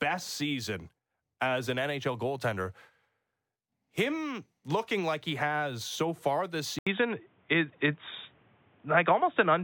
best season as an NHL goaltender. Him looking like he has so far this season, it, it's like almost an